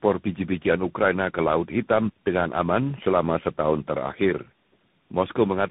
biji-bijian Ukraina ke Laut Hitam dengan aman selama setahun terakhir. Moskow